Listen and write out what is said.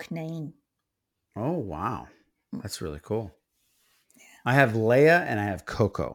Neen. Oh, wow. That's really cool. Yeah. I have Leia and I have Coco,